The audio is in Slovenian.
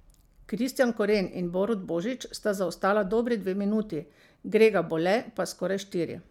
Kristijan Koren in Borut Božič sta zaostala dobri dve minuti, Grega Bole pa skoraj štiri.